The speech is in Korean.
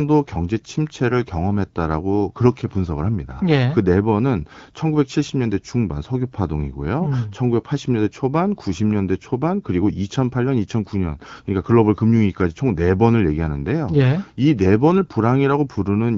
정도 경제 침체를 경험했다라고 그렇게 분석을 합니다. 예. 그네 번은 1970년대 중반 석유 파동이고요. 음. 1980년대 초반, 90년대 초반, 그리고 2008년, 2009년. 그러니까 글로벌 금융위기까지 총 네 번을 얘기하는데요. 예. 이네 번을 불황이라고 부르는